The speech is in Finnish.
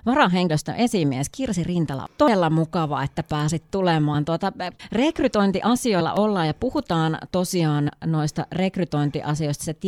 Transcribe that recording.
varahenkilöstön esimies Kirsi Rintala. Todella mukava, että pääsit tulemaan. Tuota, rekrytointiasioilla ollaan ja puhutaan tosiaan noista rekrytointiasioista. Se